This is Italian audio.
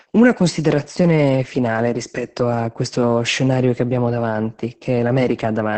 Una considerazione finale rispetto a questo scenario che abbiamo davanti, che l'America ha